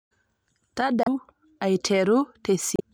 tadalayu aiteru tesiana